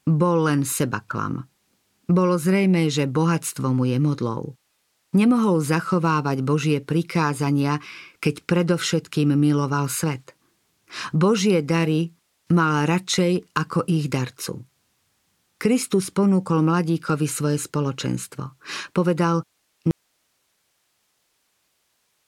bol len sebaklam. Bolo zrejme, že bohatstvo mu je modlou nemohol zachovávať Božie prikázania, keď predovšetkým miloval svet. Božie dary mal radšej ako ich darcu. Kristus ponúkol mladíkovi svoje spoločenstvo. Povedal,